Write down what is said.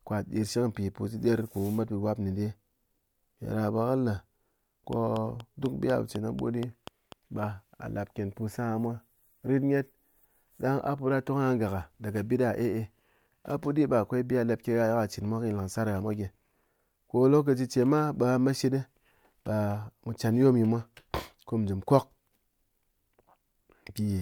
ko ghá ɗir shɨk mpi pus ɗidɨr ko wu met wap dide, ɗa be kɨ le ko duk bi ghá po cɨn kɨ nyi butɗe be ghá lap ken pus a'a mwa, rit nyet dang a put a tong aha gak'a daga bit da e'e, a put ɗi be akwai bi ghá lep ke ghá a cɨn mwa kɨne lang sar ghá mwa gyi, ko lokoci ce ma be ghá met shit be mu can yom nyi mwa ko mu ji mu kok mpi